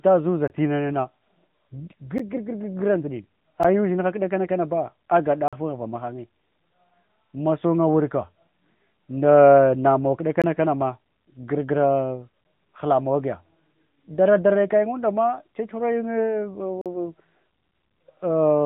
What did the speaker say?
vita zuza ina nznz kur kur kura ndzidm aya ushingha kudakana kana bah agafun ghuva tanye masunga wurka nda namowa kuda kana kaname gur gura ghulamowa giyah dara dara kaghun dama chachughura yunye